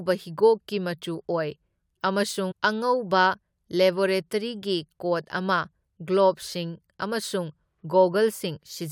ꯍꯤꯒꯣꯛꯀꯤ ꯃꯆꯨ ꯑꯣꯏ ꯑꯃꯁꯨꯡ ꯑꯉꯧꯕ ꯂꯦꯕꯣꯔꯦꯇꯔꯤꯒꯤ ꯀꯣꯠ ꯑꯃ, ꯒ꯭ꯂꯣꯕꯁꯤꯡ ꯑꯃꯁꯨꯡ ꯒꯣꯒꯜꯁꯤꯡ